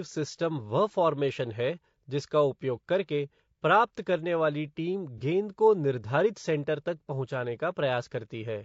System वह formation है जिसका उपयोग करके प्राप्त करने वाली टीम गेंद को निर्धारित सेटर तक पहुँचाने का प्रयास करती है।